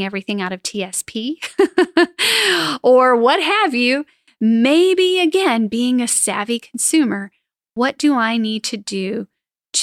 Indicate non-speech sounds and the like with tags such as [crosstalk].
everything out of TSP [laughs] or what have you. Maybe again, being a savvy consumer, what do I need to do